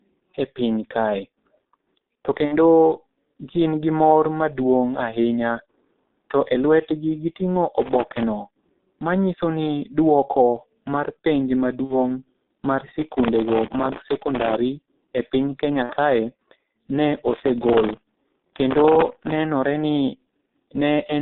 e piny kae. To kendo gin gi mor maduong' ahinya to e lwetgi giting'o obokeno manyiso ni dwoko mar penj maduong' mar sikundego mag sekondari e piny Kenya kae ne osegol, kendo nenore ni ne en